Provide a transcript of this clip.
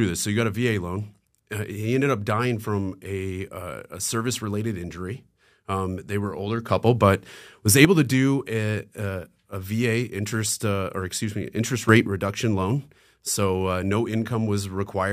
this so you got a va loan uh, he ended up dying from a, uh, a service related injury. Um, they were older couple, but was able to do a, a, a VA interest uh, or excuse me interest rate reduction loan. So uh, no income was required